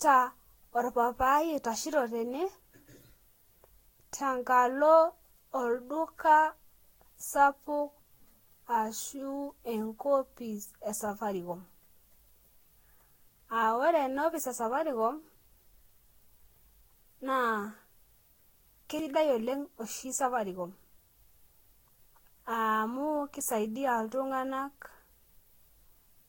orpapai oitashito tene tenkalo olduka sapuk ashu enkopis e safaricom.aa ore ena office e safaricom naa kisidai oleng oshi safaricom amu kisaidia iltunganak